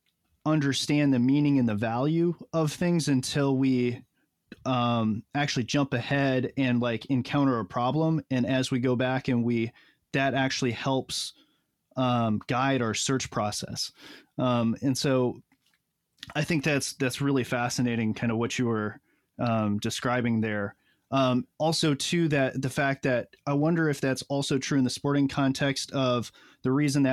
understand the meaning and the value of things until we um, actually jump ahead and like encounter a problem and as we go back and we that actually helps um, guide our search process. Um, and so I think that's that's really fascinating, kind of what you were um, describing there. Um, also, too, that the fact that I wonder if that's also true in the sporting context of the reason